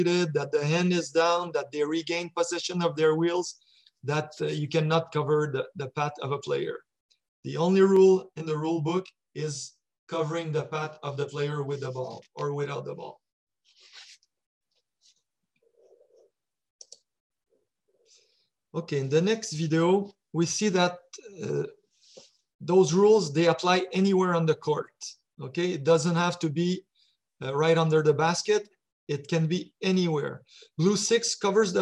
that the hand is down, that they regain possession of their wheels, that uh, you cannot cover the, the path of a player. The only rule in the rule book is covering the path of the player with the ball or without the ball. Okay, in the next video, we see that uh, those rules, they apply anywhere on the court, okay? It doesn't have to be uh, right under the basket. It can be anywhere. Blue six covers the